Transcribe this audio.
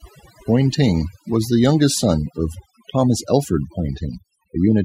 Poynting was the youngest son of Thomas Elford Poynting, a